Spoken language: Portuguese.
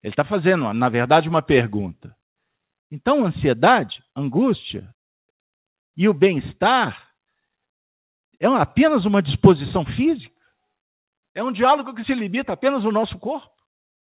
ele está fazendo, na verdade, uma pergunta. Então, ansiedade, angústia e o bem-estar é apenas uma disposição física? É um diálogo que se limita apenas ao nosso corpo?